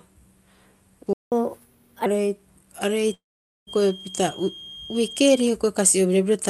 are'ei, are'ei hioko'i pita, uikeeri hioko'i kasi'o birabira ta